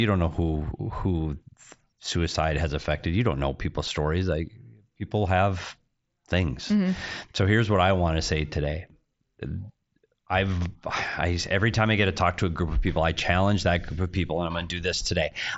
don't know who who suicide has affected. You don't know people's stories. Like people have things. Mm-hmm. So here's what I want to say today. I've I, every time I get to talk to a group of people, I challenge that group of people, and I'm going to do this today.